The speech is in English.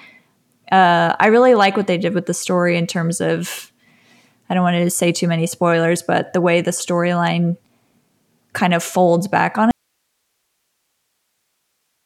uh, I really like what they did with the story in terms of. I don't want to say too many spoilers, but the way the storyline kind of folds back on Um,